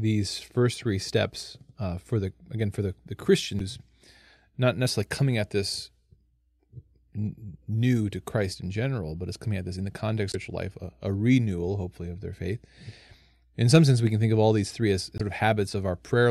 these first three steps uh, for the, again, for the, the Christian who's not necessarily coming at this n- new to Christ in general, but is coming at this in the context spiritual life, a, a renewal, hopefully, of their faith. Mm-hmm in some sense, we can think of all these three as, as sort of habits of our prayer